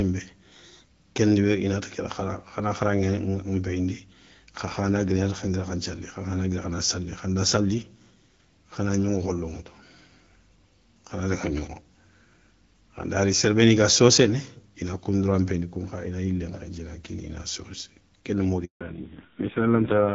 nbe. Kenmbire ina ti kéta khara khana kharaŋé mpeyindi, khakha na guiri ina ti khakha na ngiri khana nsali. Khakha na giiri kha na sali. Kha nda sali. Khana gnoŋo kholo ŋoutou. Khana daga gnoŋo. Khandari sere beni ga sossene. Ina kou ndouran mpeyindi kounkha ina yile nkhenthié ina nkini ina sosso. Ke ni modi nkaani gna. Mais sere lanta